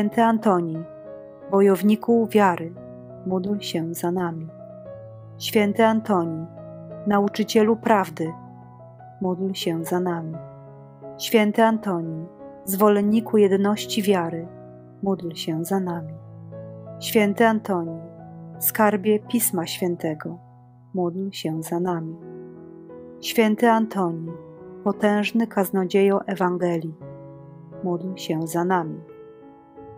Antoni, bojowniku wiary, módl się za nami. Święty Antoni, nauczycielu prawdy, módl się za nami. Święty Antoni, zwolenniku jedności wiary, módl się za nami. Święty Antoni, skarbie Pisma Świętego, módl się za nami. Święty Antoni, potężny kaznodziejo Ewangelii, módl się za nami.